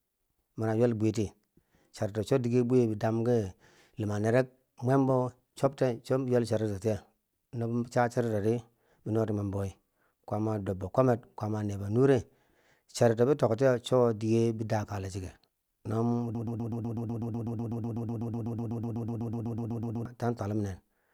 mani ywel bwiti, charito cho dige bwi bo damki luma nere mwem bo cho ywel charito di nobi cha charitori be noti mwem bo wi kwaama a dobo kwamer kwaama a nebo nure, charito be tok tiye cho dige bi da kale chike, no mo a twallum nen